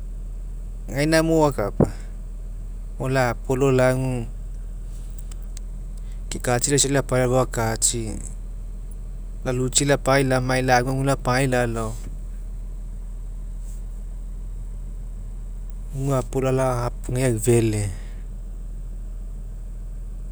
gaina mo akapa mo la'apolo lagu kekatsi laisa lapgai lalao fou akatsi lalutsi lapagai lamai lagu aga lapagai lalao, mo apolo alao agapugeai aufele